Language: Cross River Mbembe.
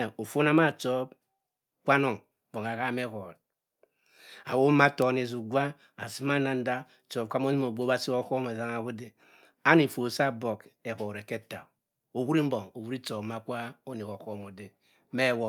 ofona ma chop kwanong bongha aham erurr. Awomma atoni esuk gwa. Asi manya nda chop kwo mosim o gbobhasi kho oghom ode. Ani fort soh abok, ehorr eketah. ohuri mbong? Ohuri chop nwa kwa oni khosom ode. Meh woh